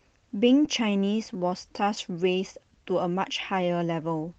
being Chinese was thus raised to A much higher level